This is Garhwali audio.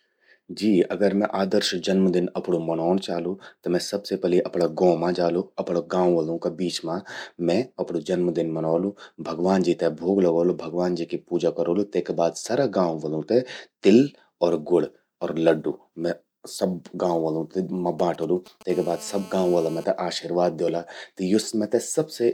जी ..मैं अगर आदर्श जन्मदिन अपणूं मनौण चालू, मैं सबसे पलि अपणा गौं मां जालु। अपणा गांव वलूं का बीच मां मैं अपणूं जन्मदिन मनौलु। भगवान जी ते भोग लगौलु, भगवान जी कि पूजा करोलु। तेका बाद सरा गांव वलूं ते तिल और गुड़ अर लड्डू मैं सब गांव वलूं मां बांटलु। तेका बाद सब गांव वला मेते आशीर्वाद द्योला। त यो मेते सबसे